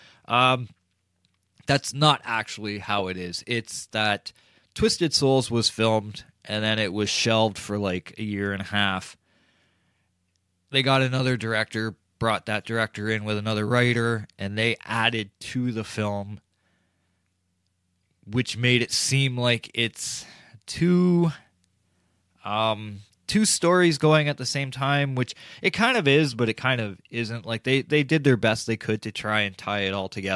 Um, that's not actually how it is. It's that Twisted Souls was filmed and then it was shelved for like a year and a half. They got another director, brought that director in with another writer, and they added to the film, which made it seem like it's two um two stories going at the same time which it kind of is but it kind of isn't like they they did their best they could to try and tie it all